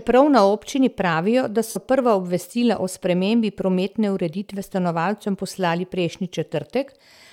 Čeprav na občini pravijo, da so prva obvestila o spremembi prometne ureditve stanovalcem poslali prejšnji četrtek,